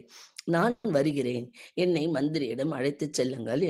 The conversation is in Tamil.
நான் வருகிறேன் என்னை மந்திரியிடம் அழைத்துச் செல்லுங்கள்